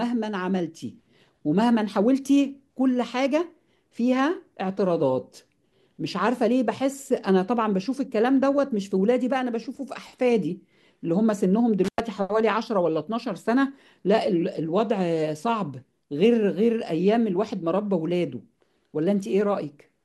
مهما عملتي ومهما حاولتي كل حاجة فيها اعتراضات مش عارفة ليه بحس أنا طبعا بشوف الكلام دوت مش في ولادي بقى أنا بشوفه في أحفادي اللي هم سنهم دلوقتي حوالي 10 ولا 12 سنة لا ال- الوضع صعب غير غير ايام الواحد ما ربى ولاده ولا انت ايه رأيك